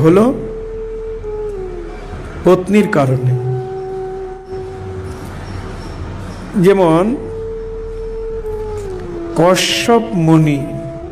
হলো পত্নীর কারণে যেমন কশ্যপ মুনি